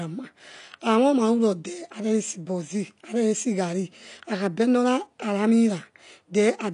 amieadewewe areh rama moma rurode are re resibozi areresi garri hakhabenora aramira then a